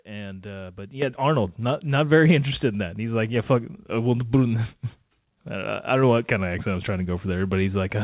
And uh, but yet Arnold not not very interested in that. And he's like, yeah, fuck. well, I don't know what kind of accent I was trying to go for there, but he's like, uh,